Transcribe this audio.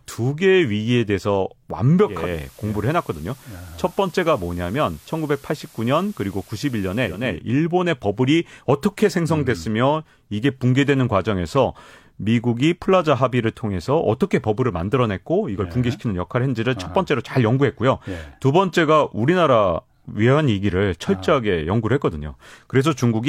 두 개의 위기에 대해서 완벽하게 공부를 네. 해놨거든요. 네. 첫 번째가 뭐냐면 1989년 그리고 91년에 일본의 버블이 어떻게 생성됐으며 음. 이게 붕괴되는 과정에서 미국이 플라자 합의를 통해서 어떻게 버블을 만들어냈고 이걸 네. 붕괴시키는 역할을 했는지를 첫 아. 번째로 잘 연구했고요. 예. 두 번째가 우리나라 외환 위기를 아. 철저하게 연구를 했거든요. 그래서 중국이